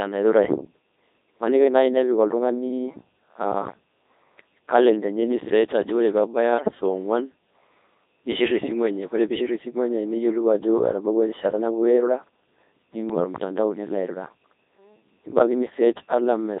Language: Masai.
nairurai Imaniki nai nepik oltungani aa enkalenda enye niset ajo tenebaya saa ong'wan nishir esimu enye Ore piishir esimu enye niyiolou ajo etabawua erishata napuoi airura ningwaa olmutandao nilo airura Nebaiki niset alarm